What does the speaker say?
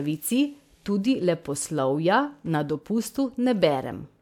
pravici, tudi leposlovja na dopustu ne berem.